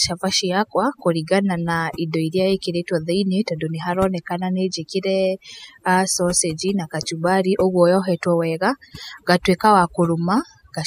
ngoyacabaci yakwa kũringana na indo iria ĩkĩrĩtwe thĩinĩ tondũ nĩharonekana nĩnjĩkĩre a sausage na kachumbari kwoguo yohetwe wega ngatuĩka ya kũrũma